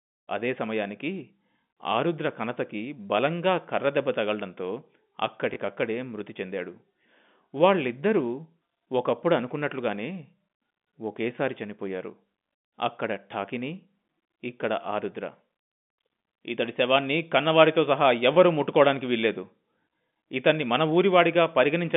అదే సమయానికి ఆరుద్ర కనతకి బలంగా కర్రదెబ్బ తగలడంతో అక్కడికక్కడే మృతి చెందాడు వాళ్ళిద్దరూ ఒకప్పుడు అనుకున్నట్లుగానే ఒకేసారి చనిపోయారు అక్కడ ఠాకిని ఇక్కడ ఆరుద్ర ఇతడి శవాన్ని కన్నవారితో సహా ఎవరూ ముట్టుకోవడానికి వీల్లేదు ఇతన్ని మన ఊరివాడిగా పరిగణించట్లేదు